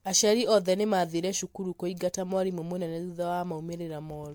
Aciari othe nĩ maathire cukuru kũingata mwarimũ mũnene thutha wa maũmĩrĩra moru